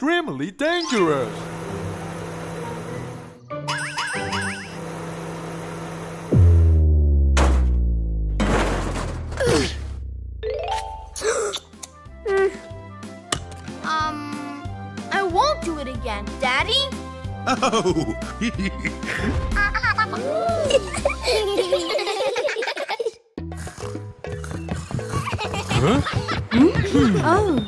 extremely dangerous. um, I won't do it again, Daddy. Oh!